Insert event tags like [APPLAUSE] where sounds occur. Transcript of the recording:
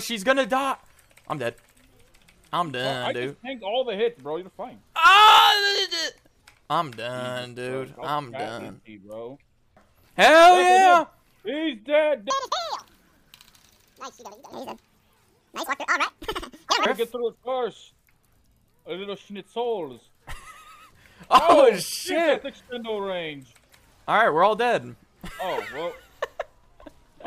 she's gonna die. I'm dead. I'm done, I dude. Tank all the hits, bro. You're fine. Ah! I'm done, dude. I'm done. bro. Hell yeah! He's dead, dead as hell. Nice, you got it. You got it. Yeah, he's dead. Nice walk through. All right, [LAUGHS] get him, Griff. get through the cars. A little schnitzels. [LAUGHS] oh, oh shit! extendo range. All right, we're all dead. Oh well. [LAUGHS]